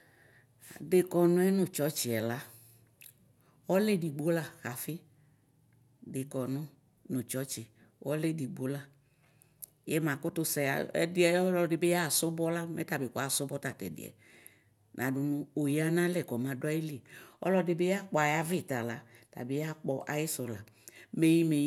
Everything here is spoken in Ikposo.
dekɔnʋɛ nʋ tsɔtsiɛ la ɔlɛ ediɣbo la xafi dekɔnʋ nʋ tsɔtsi ɔlɛ ediɣbo la yɛmakʋtʋ sɛha ɛdiɛ ɔlɔdibi yaxa sʋbɔ la mɛ tabi kɔxa sʋbɔ tatɛdiɛ nadʋnʋ oyanalɛ kɔmadʋ ayili ɔlɔ dibi yakpɔ ayavita la tʋbi yakp ayiso la meyi meyi